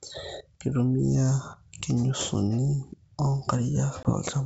Kitumiai kinyunyusuni onkariak tolchambai